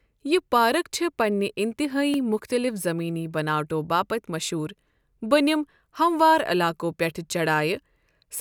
یہِ پارَکھ چھَ پنِنہِ انتہٲئی مختلف زمینی بناوٹو باپتھ مشہور، بۄنِم، ہموار علاقَو پٮ۪ٹھٕ چَڑایہِ،